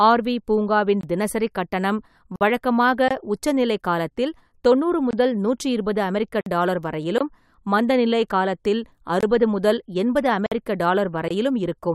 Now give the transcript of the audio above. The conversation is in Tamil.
ஆர்.வி.பூங்காவின் தினசரி கட்டணம் வழக்கமாக உச்சநிலைக் காலத்தில் தொன்னூறு முதல் நூற்றி இருபது அமெரிக்க டாலர் வரையிலும், மந்தநிலை காலத்தில் அறுபது முதல் எண்பது அமெரிக்க டாலர் வரையிலும் இருக்கும்.